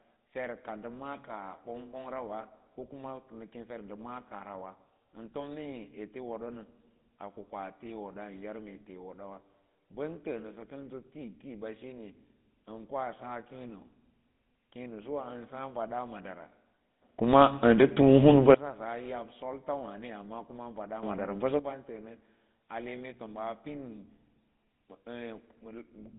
fer ka ndə maã kaah bong bong ra wa ko kuma nə kem fer ndə ma kaah ra wa ən tom mee ete woɗona a ko koa tee woɗa ən yar mee tee woda wa bən təə nəsə kən si tíí tíí ɓa shíne ən koa saã keẽno keē’no suwa ən sǎǎ baɗa maɗa ra kuma ə ndə túú huu bəs asa yi ya sotta waãne pə hada madara bəsəbantəə nə ale pina pin